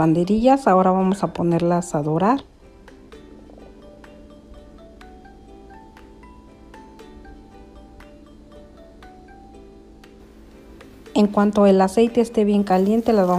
banderillas, ahora vamos a ponerlas a dorar. En cuanto el aceite esté bien caliente, las